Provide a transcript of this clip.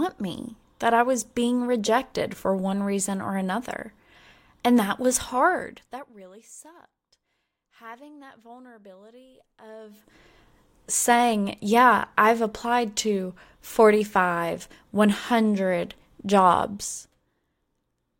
want me that I was being rejected for one reason or another. And that was hard. That really sucked. Having that vulnerability of saying, yeah, I've applied to 45, 100 jobs,